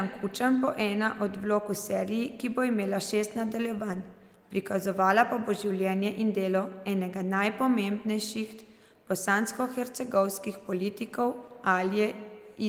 Kučan bo ena od vlog v seriji, ki bo imela šest nadaljevanj, prikazovala pa bo življenje in delo enega najpomembnejših bosanskohercegovskih politikov Alije